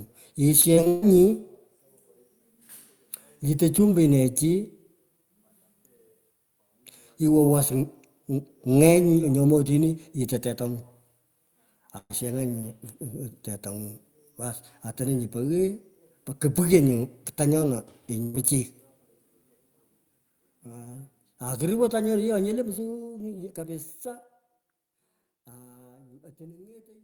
sheng'anyi, ito chumbinechi, iwo was ng'eny nyomi otini ito tetangu, baas, aitononyi peghee pu kupughyo nyu tanyona nyo pichiy, aai, aku rowoy tanyoni yee nyino le msurii kabisa otino nyetei kunyetei